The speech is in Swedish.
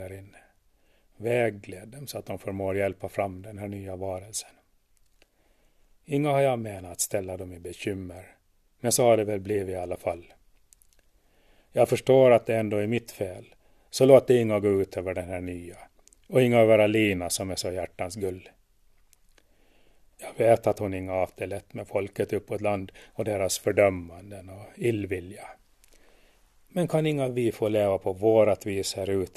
där inne. Vägled dem så att de förmår hjälpa fram den här nya varelsen. Inga har jag menat att ställa dem i bekymmer, men så har det väl blivit i alla fall. Jag förstår att det ändå är mitt fel, så låt det inga gå ut över den här nya och inga över Alina som är så hjärtans gull. Jag vet att hon inga haft det lätt med folket uppåt land och deras fördömanden och illvilja. Men kan inga vi få leva på vårat vis här ute,